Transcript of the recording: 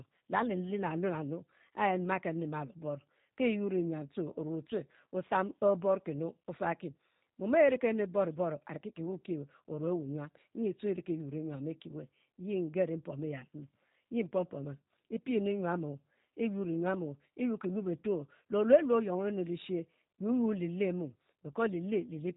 lalile lanu lanu, e'makenu mal oboro ki e'yur nyuam orue tue e'sumo eborkinu, mo e’ oboroboro ariki samo orue owu nyuam nyi tue e'riki yur nyuam eki we nyi ngeri mpomo yi mpom poma e'pienu nyuamo e'yuei nyuam e yu ki yuo befue, le olue lue oyun nnu le e'she yuo yuo li le e'mom bele lile li li